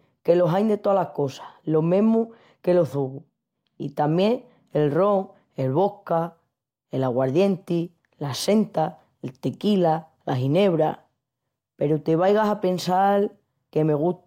que los ain de tolas cosas, lo mesmu que los çugus, i tamién el ron, el vodka l'auguardienti, l'absenta, el tequila, la ginebra... peru te vaigas a pensal que me gusta